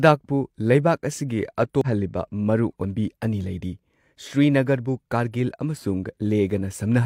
ꯂꯗꯥꯈꯄꯨ ꯂꯩꯕꯥꯛ ꯑꯁꯤꯒꯤ ꯑꯇꯣꯞꯄ ꯁꯝꯅꯍꯜꯂꯤꯕ ꯃꯔꯨꯑꯣꯏꯕ ꯂꯝꯕꯤ ꯑꯅꯤ ꯂꯩꯔꯤ꯫ ꯁ꯭ꯔꯤꯅꯒꯔꯕꯨ ꯀꯥꯔꯒꯤꯜ ꯑꯃꯁꯨꯡ ꯂꯦꯍꯒꯅ ꯁꯝꯅꯍꯜꯂꯤ꯫